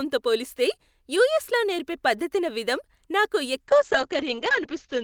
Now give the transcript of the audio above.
పోలిస్తే, యుఎస్లో నేర్పే పద్ధతిన విధం నాకు ఎక్కువ సౌకర్యంగా అనిపిస్తుంది.